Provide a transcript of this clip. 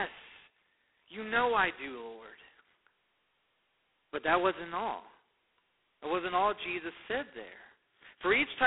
Yes, you know I do, Lord. But that wasn't all. That wasn't all Jesus said there. For each